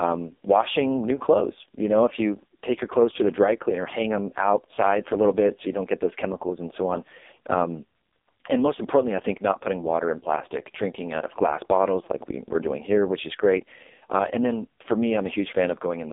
um, washing new clothes. You know, if you take your clothes to the dry cleaner, hang them outside for a little bit so you don't get those chemicals and so on. Um, and most importantly, I think not putting water in plastic, drinking out of glass bottles like we, are doing here, which is great. Uh, and then for me, I'm a huge fan of going in the